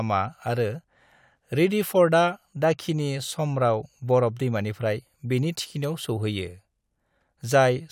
लामा आरो रिडिफ'र्डआ दाखिनी चमराव बरफ दैमानिफ्राय बेनि थिखिनियाव सौहैयो, जाय